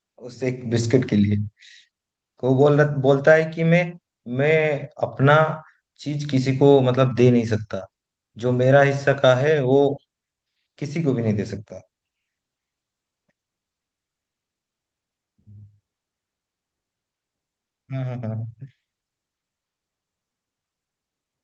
उस एक बिस्किट के लिए को बोल बोलता है कि मैं मैं अपना चीज किसी को मतलब दे नहीं सकता जो मेरा हिस्सा का है वो किसी को भी नहीं दे सकता हाँ हाँ हाँ